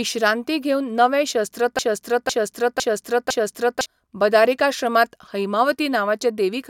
विश्रांती घेवन नवें शस्त्र बदारिकाश्रमांत हैमावती नांवाचे देवीखातीर